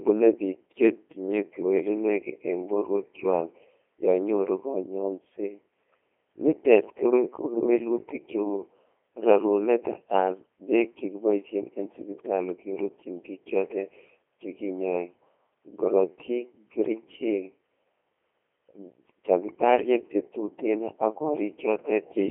chebune biik chetinye kewelinwek en borwekwak yoon nyoru konyoiset, nitet ko kewelutik cheu rorunetab beek chekiboishen en sipitali kerutyin biik chotet chekinyoe, korotik, kerichek, takitariek chetuten ak korik chotet